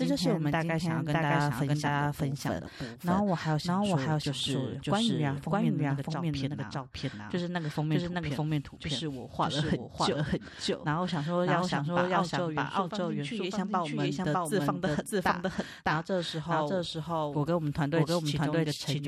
就是我们今天大概想要跟大家分享的部分。然后我还有想说，就是关于啊封面的那个照片呐，就是那个封面图片，就是我画了很久。然后想说，要想把澳洲元素放进去，也想把我们的字放得很大。然后这时候，我跟我们团队其